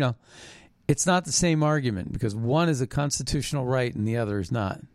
know. It's not the same argument because one is a constitutional right and the other is not.